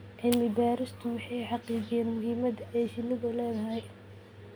Cilmi-baaristu waxay xaqiijinaysaa muhiimadda ay shinnidu leedahay.